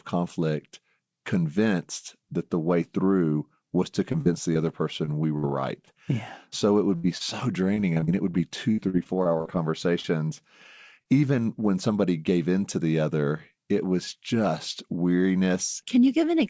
conflict convinced that the way through was to convince the other person we were right. Yeah. So it would be so draining. I mean, it would be two, three, four hour conversations. Even when somebody gave in to the other, it was just weariness. Can you give an